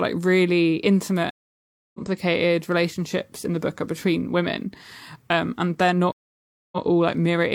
like really intimate complicated relationships in the book are between women um, and they're not all like mirror